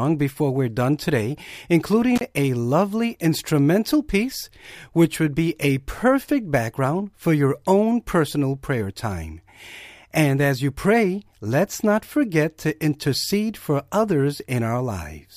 before we're done today, including a lovely instrumental piece, which would be a perfect background for your own personal prayer time. And as you pray, let's not forget to intercede for others in our lives.